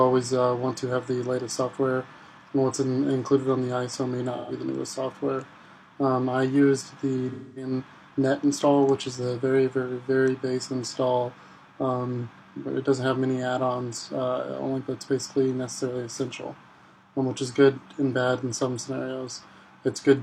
always uh, want to have the latest software what's in, included on the ISO may not be the newest software. Um, I used the net install, which is a very, very, very base install. Um, but it doesn't have many add-ons, uh, only that's basically necessarily essential, um, which is good and bad in some scenarios. It's good